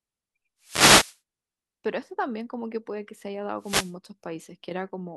pero esto también como que puede que se haya dado como en muchos países, que era como